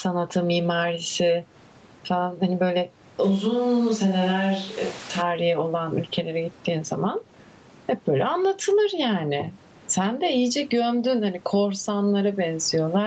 sanatı, mimarisi falan hani böyle uzun seneler tarihi olan ülkelere gittiğin zaman hep böyle anlatılır yani. Sen de iyice gömdün hani korsanlara benziyorlar.